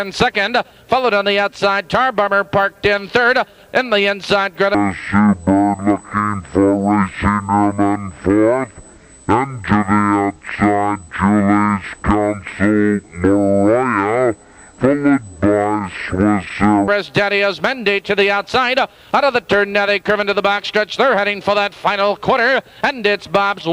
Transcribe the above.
second. Followed on the outside, Tar Bummer parked in third. In the inside, Greta Sue Bird looking for racing room in fourth. And to the outside, Julie's Council Mariah, followed by Swiss Air's Daddy Osmendi to the outside. Out of the turn now, they curve into the back stretch. They're heading for that final quarter, and it's Bob's